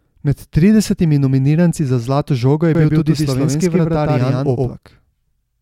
Med tridesetimi nominiranci za zlato žogo je bil tudi slovenski vratar Jan Oblak.